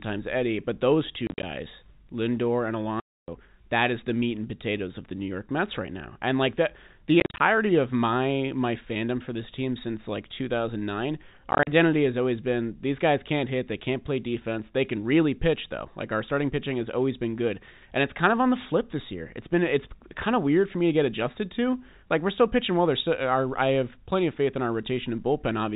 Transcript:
sometimes, Eddie, but those two guys, Lindor and Alonso, that is the meat and potatoes of the New York Mets right now. And like that the entirety of my my fandom for this team since like 2009 our identity has always been these guys can't hit they can't play defense they can really pitch though like our starting pitching has always been good and it's kind of on the flip this year it's been it's kind of weird for me to get adjusted to like we're still pitching well there's our, i have plenty of faith in our rotation and bullpen